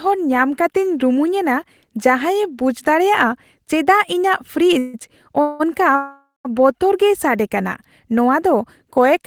ᱧᱟᱢ ᱠᱟᱛᱮᱧ ᱨᱩᱢᱩᱧ ᱮᱱᱟ ᱡᱟᱦᱟᱸᱭ ᱮ ᱵᱩᱡᱷ ᱫᱟᱲᱮᱭᱟᱜᱼᱟ ᱪᱮᱫᱟᱜ ᱤᱧᱟᱹᱜ ᱯᱷᱨᱤᱡᱽ ᱚᱱᱠᱟ ᱵᱚᱛᱚᱨ ᱜᱮᱭ ᱥᱟᱹᱰᱮ ᱠᱟᱱᱟ ᱼ ᱱᱚᱶᱟ ᱫᱚ ᱠᱚᱭᱮᱠ